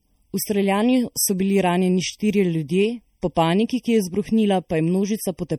V streljanju so bili ranjeni štirje ljudje, po paniki, ki je izbruhnila, pa je množica